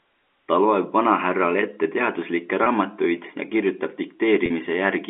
Ta loeb vanahärrale ette teaduslikke raamatuid ja kirjutab dikteerimise järgi